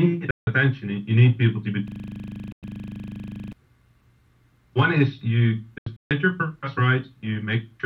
need attention. You need people to be one is you just get your press right. You make